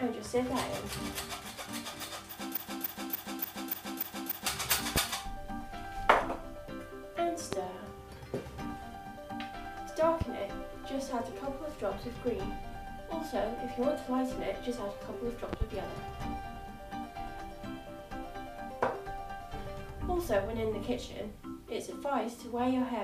And just sieve that in. And stir. To darken it, just add a couple of drops of green also, if you want to lighten it, just add a couple of drops of yellow. Also, when in the kitchen, it's advised to wear your hair